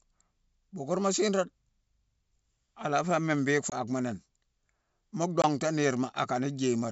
Bukeurma siinré dé. A la fé mbéghine fakhma ninne. Mu dongtane niirma, a kane jéémo